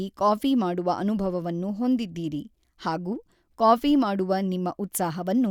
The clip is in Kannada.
ಕಾಫಿ ಮಾಡುವ ಅನುಭವವನ್ನು ಹೊಂದಿದ್ದೀರಿ ಹಾಗು ಕಾಫಿ ಮಾಡುವ ನಿಮ್ಮ ಉತ್ಸಾಹವನ್ನು